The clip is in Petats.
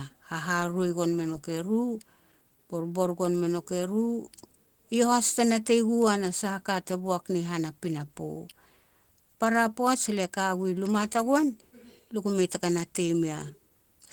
haharoi gon me nouk eru, borbor gon me nouk eru. Eiau has te natei gu an a sah a ka te boak ni han a pinapo. Para poaj lia ka gui luma tagoan, lia ku mei taka natei mea